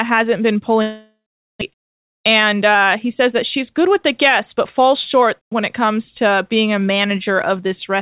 hasn't been pulling And uh, he says that she's good with the guests, but falls short when it comes to being a manager of this